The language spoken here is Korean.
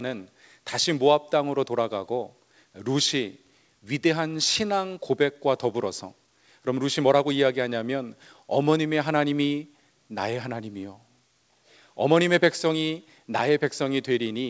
다시 모압 땅으로 돌아가고 루시 위대한 신앙 고백과 더불어서 그럼 루시 뭐라고 이야기하냐면 어머님의 하나님이 나의 하나님이요 어머님의 백성이 나의 백성이 되리니